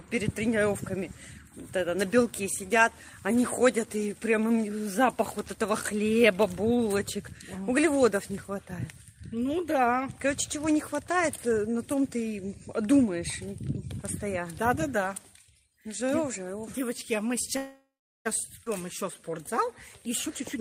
перед тренировками вот это, на белке сидят, они ходят, и прям им запах вот этого хлеба, булочек. Ага. Углеводов не хватает. Ну да. Короче, чего не хватает, э, на том ты думаешь постоянно. Да-да-да. Жиров, жиров. Девочки, а мы сейчас пойдем еще в спортзал и еще чуть-чуть на